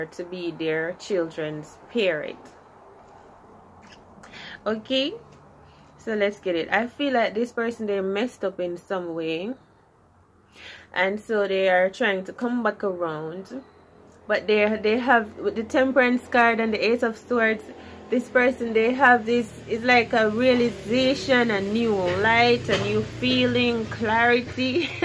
to be their children's parent okay so let's get it I feel like this person they messed up in some way and so they are trying to come back around but they they have with the temperance card and the ace of swords this person they have this it's like a realization a new light a new feeling clarity